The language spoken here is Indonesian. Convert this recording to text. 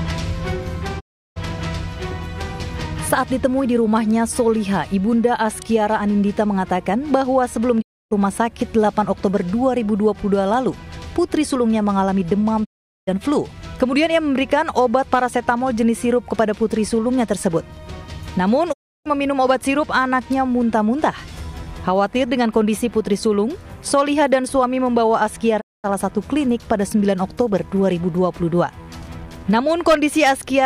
Saat ditemui di rumahnya Soliha, Ibunda Askiara Anindita mengatakan bahwa sebelum ke rumah sakit 8 Oktober 2022 lalu, putri sulungnya mengalami demam dan flu. Kemudian ia memberikan obat parasetamol jenis sirup kepada putri sulungnya tersebut. Namun meminum obat sirup, anaknya muntah-muntah. Khawatir dengan kondisi putri sulung, Soliha dan suami membawa Askiara salah satu klinik pada 9 Oktober 2022. Namun kondisi Askiara